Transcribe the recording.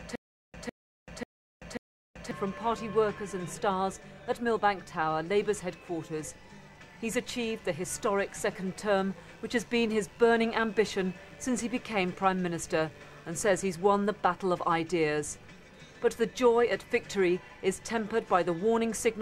from party workers and stars at Millbank Tower, Labour's headquarters. He's achieved the historic second term, which has been his burning ambition since he became Prime Minister, and says he's won the battle of ideas. But the joy at victory is tempered by the warning signals